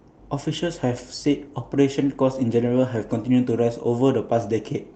officials have said operational costs in general have continued to rise over the past decade